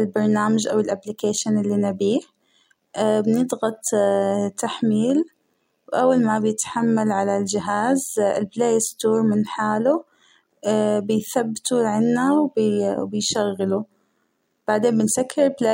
البرنامج أو الأبلكيشن اللى نبيه ،ااا- بنضغط تحميل ،أول ما بيتحمل على الجهاز البلاى ستور من حاله اا- بيثبته عنا وبيشغله ، بعدين بنسكر البلاى